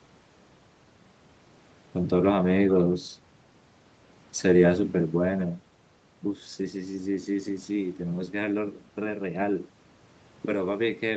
con todos los amigos, sería súper bueno. Uf, sí, sí, sí, sí, sí, sí, sí, tenemos que hacerlo re real. Pero papi, hay que,